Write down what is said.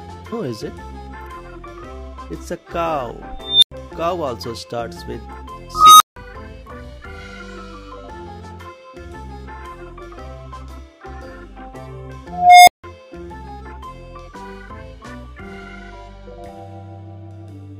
Who is it? It's a cow. Cow also starts with